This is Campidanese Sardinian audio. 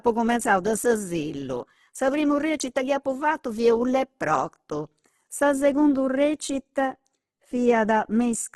cumentzau de s'asilu, sa primu recita chi apu fatu fia unu leprottu, sa segundu recita fiat me in